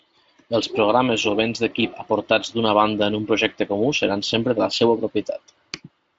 Els programes o béns d'equip aportats d'una banda en un projecte comú seran sempre de la seua propietat.